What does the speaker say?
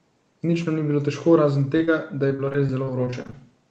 Nič nam ni bilo težko, razen tega, da je bilo res zelo vroče.